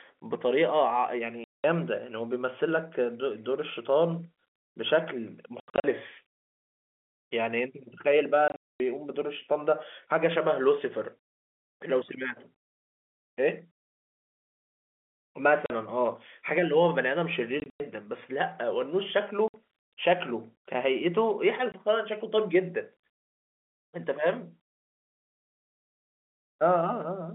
بطريقة ع- يعني جامدة ان هو بيمثل لك دو- دور الشيطان بشكل مختلف يعني انت متخيل بقى ان اللي بيقوم بدور الشيطان ده حاجة شبه لوسيفر لو سمعته ايه مثلا اه حاجه اللي هو بني ادم شرير جدا بس لا ونوش شكله شكله كهيئته يحيى الفخراني شكله طيب جدا انت فاهم؟ اه اه اه